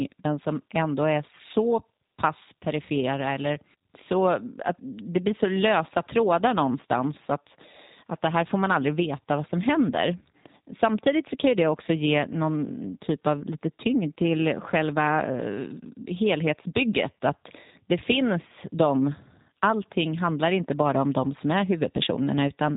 men som ändå är så pass perifera eller så att det blir så lösa trådar någonstans att, att det här får man aldrig veta vad som händer. Samtidigt så kan det också ge någon typ av lite tyngd till själva eh, helhetsbygget. Att det finns de... Allting handlar inte bara om de som är huvudpersonerna utan